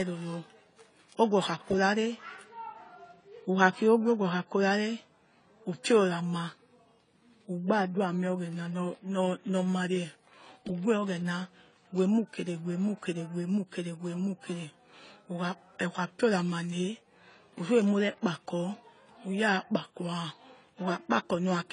roro owokhakorare ukhakhiowe owokh akorare ufioramah ugba dua nor oghena nor nor marie uguor oghena remukere wemukere wemukere wemukere ukha fioramaneh urumurekpako uya kpako yah ukhakpako neh okha